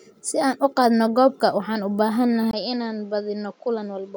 Si aan u qaadno koobka, waxaan u baahanahay inaan badino kulan walba.